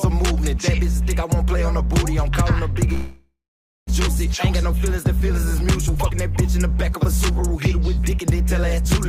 a movement. That bitch think I won't play on a booty. I'm calling a biggie, is juicy. Ain't got no feelings, the feelings is mutual. Fucking that bitch in the back of a Subaru. Hit her with dick and then tell her that's Toodaloo.